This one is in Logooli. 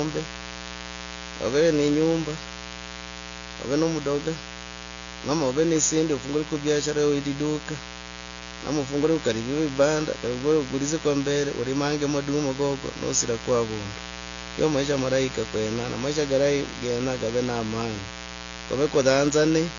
ov ne inyumba, ov nomudoga ama ov ne dzisendi ofungureko biashara ye liduka ama ofungureko kari vivo vibanda, kari agulzeko mambere olimange maduma gogo nosiraka avundu. Ndio maisha marahi ka kwenya. Na maisha marahi genyaa gave na amani. Kove kuranzane